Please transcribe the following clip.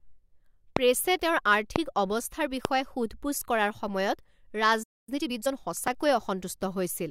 প্ৰেছে তেওঁৰ আৰ্থিক অৱস্থাৰ বিষয়ে সোধ পোছ কৰাৰ সময়ত ৰাজনীতিবিদজন সঁচাকৈয়ে অসন্তুষ্ট হৈছিল।